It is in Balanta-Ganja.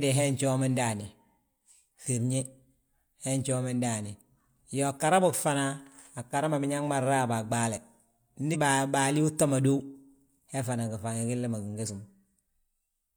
de he njoomi ndaani, ŧiriñe, he njoomi ndaani. Iyoo, ghara bóg fana, a ghara ma biñaŋ ma nraa bo a ɓaale; Ndi baali uu tta ma dów, he fana gifaŋi gilli ma gin ge súm.